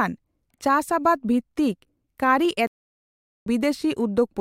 ᱪᱟᱥ ᱟᱵᱟᱫ ᱵᱷᱤᱛᱛᱤᱠ ᱠᱟᱹᱨᱤ ᱵᱤᱫᱮᱥᱤ ᱩᱫᱫᱳᱜᱯᱚᱛᱤ